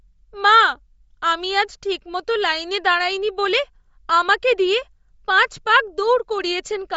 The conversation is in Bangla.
মা, আমি আজ ঠিকমতো লাইনে দাঁড়াইনি বলে আমাকে দিয়ে পাঁচ পাক দৌড় করিয়েছেন